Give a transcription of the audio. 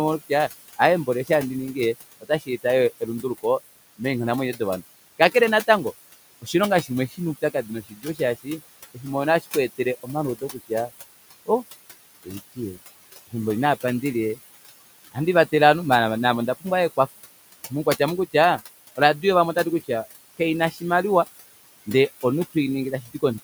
limwe kutya aaye mboli osho handi ningi otasheeta yoo elunduluko meenghalamwenyo dovanhu kakale natango oshilonga shimwe shina oupyakadi noshidjuu shaashi efimbo limwe naave ohashikweetele omaliudo kutya ohh haiti ee mboli naapa ndili ohandi vatele ovanhu ndee naame ondapumbwa yoo ekwafo moukwatya ou kutya oradio vamwe otavati kutya kaina oshimaliwa ndee omunhu toiningi tashidi